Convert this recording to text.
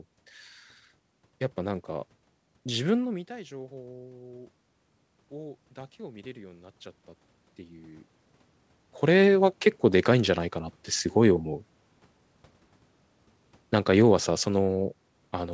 やっぱなんか、自分の見たい情報を、だけを見れるようになっちゃったっていう、これは結構でかいんじゃないかなってすごい思う。なんか要はさ、その、あ